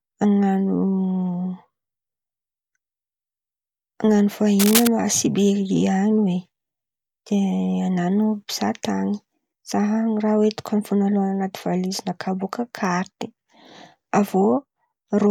an̈ano an̈ano vahiny an̈y Siberia an̈y oe. Ke han̈ano mpizaha tan̈y zah any, raha hoentiko voalalohan̈y an̈aty valizy nakà bôka karity, avô rô